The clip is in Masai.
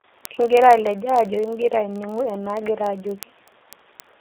Kigira alej ajo eji igira aning'u enaagira ajoki?